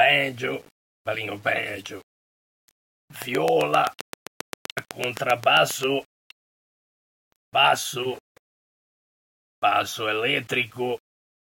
banjo, bellin o banjo, viöla, contrabbasso, basso, basso elettrico,